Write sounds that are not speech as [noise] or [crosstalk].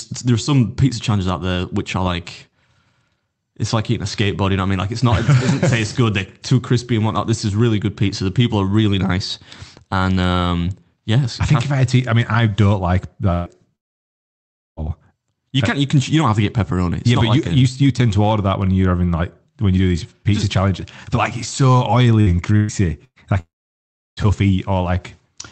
there's some pizza challenges out there which are like. It's like eating a skateboard, you know what I mean? Like it's not, it doesn't [laughs] taste good. They're too crispy and whatnot. This is really good pizza. The people are really nice, and um, yes, I think if I had to, eat, I mean, I don't like like all. You can't. You can. You don't have to get pepperoni. It's yeah, but like you, a, you, you tend to order that when you're having like when you do these pizza just, challenges. But like it's so oily and greasy. I tough eat or like